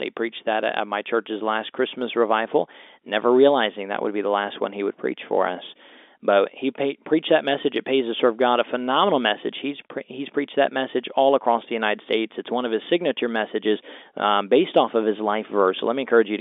He preached that at my church's last Christmas revival, never realizing that would be the last one he would preach for us. But he pay, preached that message. It pays to serve God. A phenomenal message. He's pre- he's preached that message all across the United States. It's one of his signature messages, um, based off of his life verse. So let me encourage you